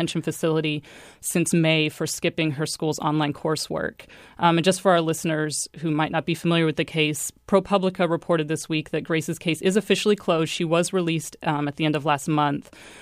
facility since May for skipping her school's online coursework. Um, and just for our listeners who might not be familiar with the case, ProPublica reported this week that Grace's case is officially closed. She was released um, at the end of last month.